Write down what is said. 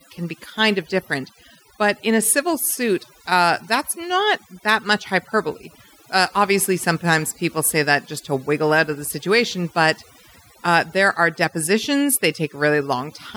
can be kind of different. But in a civil suit, uh, that's not that much hyperbole. Uh, obviously, sometimes people say that just to wiggle out of the situation, but uh, there are depositions. They take a really long